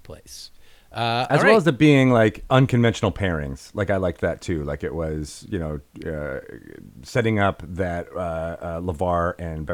place. Uh, as well as it being like unconventional pairings, like I liked that too. Like it was, you know, uh, setting up that uh, uh LeVar and